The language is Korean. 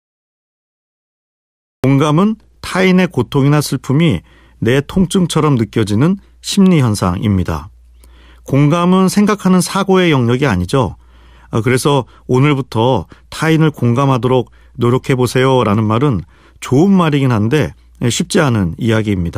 공감은 타인의 고통이나 슬픔이 내 통증처럼 느껴지는 심리 현상입니다. 공감은 생각하는 사고의 영역이 아니죠. 아, 그래서 오늘부터 타인을 공감하도록 노력해 보세요라는 말은 좋은 말이긴 한데 쉽지 않은 이야기입니다.